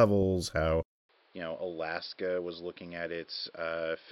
levels, how you know Alaska was looking at its uh,